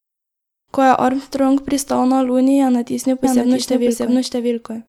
Ko je Armstrong pristal na Luni, je natisnil posebno številko.